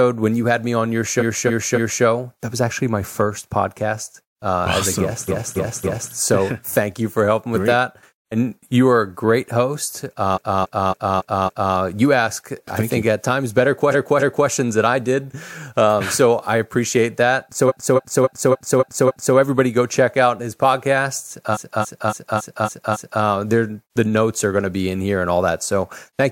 when you had me on your show. That was actually my first podcast uh, awesome. as a guest. So thank you for helping with great. that. And you are a great host. Uh, you ask, thank I think, you. at times better questions than I did. Um, so I appreciate that. So everybody, go check out his podcast. Uh, the notes are going to be in here and all that. So thank